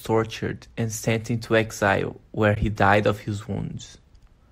tortured and sent into exile, where he died of his wounds.